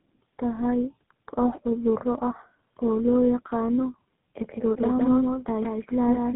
tahay koox cudurro ah oo loo yaqaan 'ectodermal dysplasias'.